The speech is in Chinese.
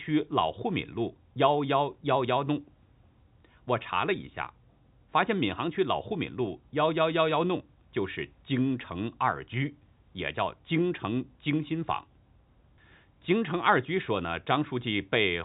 区老沪闵路幺幺幺幺弄。我查了一下，发现闵行区老沪闵路幺幺幺幺弄就是京城二居，也叫京城京新坊。京城二局说呢，张书记被